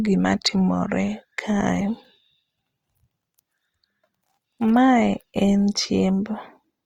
gima timore kae. Mae en chiemb